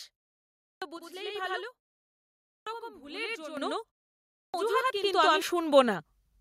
বুঝলেই ভালো। কোনোরকম ভুলের জন্য অজুহাত কিন্তু আমি শুনবো না।